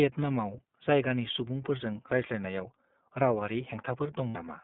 भियेटनामाव जायगानि सुबुंफोरजों रायज्लायनायाव रावारि हेंथाफोर दं नामा?